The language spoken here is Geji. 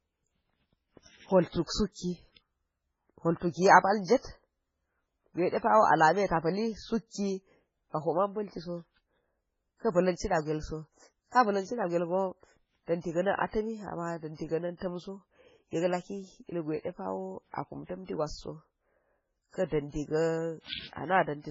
hwultuk suki hwul tuk gi a pal jet gwedepawo a lami ta pali suk ba lo man paltiso ka balan cina gwwel so, ka balan china gwel go dan ti ga nan a tami ama lake ilgwe de awo i kum tam ti gwaso ka danti ga ana danti